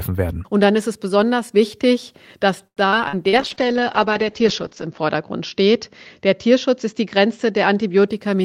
werden. Und dann ist es besonders wichtig, dass da an der Stelle aber der Tierschutz im Vordergrund steht. Der Tierschutz ist die Grenze der Antibiotikaminimierung.